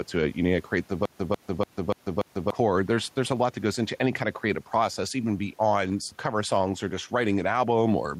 put to it you need to create the record there's there's a lot that goes into any kind of creative process even beyond cover songs or just writing an album or